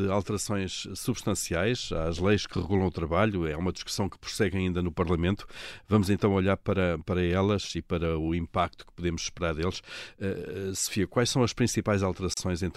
alterações substanciais às leis que regulam o trabalho. É uma discussão que prossegue ainda no Parlamento. Vamos então olhar para, para elas e para o impacto que podemos esperar deles. Uh, Sofia, quais são as principais alterações então